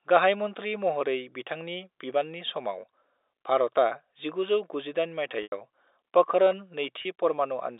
गाहायमंत्री महरै बिथांनि बिबान्नि समाव, भारता 1998 माइथायाव पोखरण-नैथि परमाणु